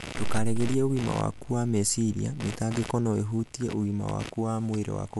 Ndũkaregerie ũgima waku wa meciria; mĩtangĩko no ĩhutie ũgima waku wa mwĩrĩ wa